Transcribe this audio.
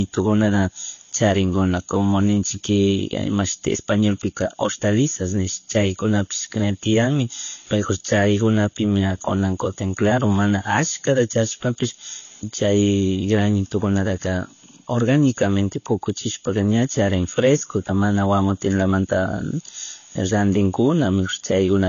tikgranitukunataga charinguna como nisnhciki imashuti español shimipika hortalizas nishk chaykunapish tiyanmi mejor chaygunapi kunan kutin claro mana allkata charishpapish chay granitukunataka organikamente pukuchishpaka ña charin fresco mana Guamotelamanta randikuna mejor chay